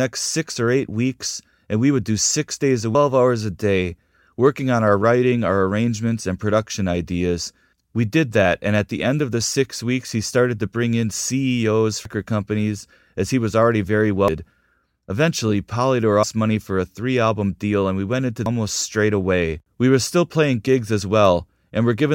next six or eight weeks, and we would do six days a 12 hours a day, working on our writing, our arrangements, and production ideas. We did that, and at the end of the six weeks, he started to bring in CEOs from record companies, as he was already very well Eventually, Polydor best money for a three album deal, and we went into almost straight away. We were still playing gigs as well, and were given